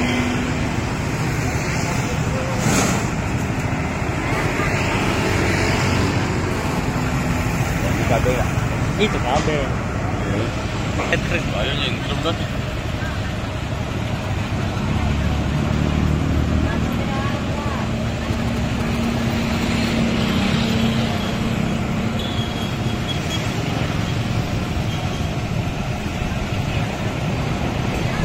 cadera. Y tu cadera. Maestro. Vayan en un